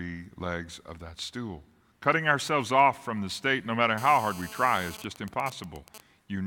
three legs of that stool. Cutting ourselves off from the state, no matter how hard we try, is just impossible. You